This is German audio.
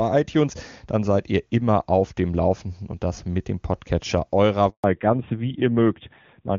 bei iTunes. Dann seid ihr immer auf dem Laufenden und das mit dem Podcatcher eurer Wahl. Ganz wie ihr mögt.